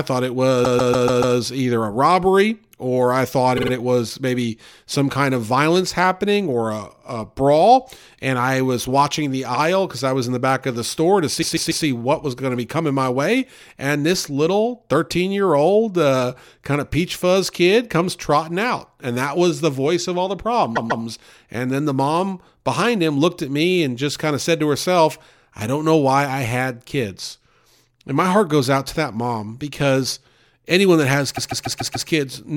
thought it was either a robbery or I thought it was maybe some kind of violence happening or a, a brawl. And I was watching the aisle because I was in the back of the store to see what was going to be coming my way. And this little 13 year old uh, kind of peach fuzz kid comes trotting out. And that was the voice of all the problems. And then the mom behind him looked at me and just kind of said to herself, I don't know why I had kids. And my heart goes out to that mom because anyone that has kids